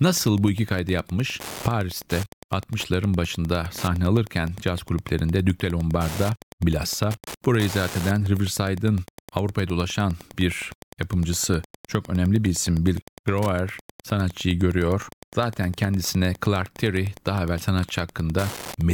nasıl bu iki kaydı yapmış? Paris'te 60'ların başında sahne alırken caz kulüplerinde Duc de Lombard'da bilhassa burayı zaten eden Riverside'ın Avrupa'ya dolaşan bir yapımcısı çok önemli bir isim Bill Grower sanatçıyı görüyor. Zaten kendisine Clark Terry daha evvel sanatçı hakkında